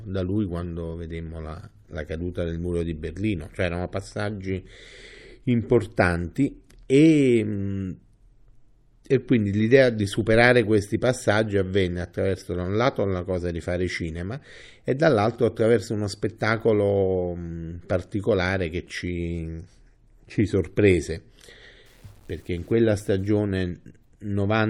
da lui quando vedemmo la, la caduta del muro di Berlino, cioè erano passaggi importanti e, mm, e, quindi l'idea di superare questi passaggi avvenne attraverso da un lato la cosa di fare cinema e dall'altro attraverso uno spettacolo mm, particolare che ci ci sorprese, perché in quella stagione